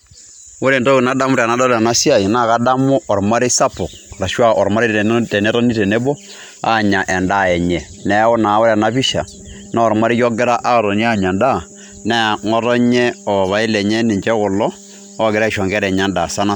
Ore entoki nadamu tenadol ena siai naa kadamu ormarei sapuk ashuu a olmarei tenetoni tenebo aanya endaa enye. Neeku naa ore pisha naa ormarei ogira atoni aanya endaa nee ngotonye o papai lenye ninje kulo ogira aisho nkera enye endaa. Sana